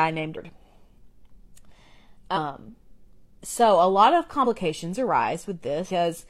named Everd. Um, so a lot of complications arise with this because